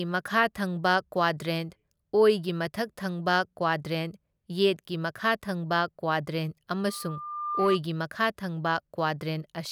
ꯃꯈꯥ ꯊꯪꯕ ꯀ꯭ꯋꯥꯗ꯭ꯔꯦꯟꯠ, ꯑꯣꯏꯒꯤ ꯃꯊꯛ ꯊꯪꯕ ꯀ꯭ꯋꯥꯗ꯭ꯔꯦꯟ, ꯌꯦꯠꯀꯤ ꯃꯈꯥ ꯊꯪꯕ ꯀ꯭ꯋꯥꯗ꯭ꯔꯦꯟꯠ ꯑꯃꯁꯨꯡ ꯑꯣꯏꯒꯤ ꯃꯈꯥ ꯊꯪꯕ ꯀ꯭ꯋꯥꯗ꯭ꯔꯦꯟꯠ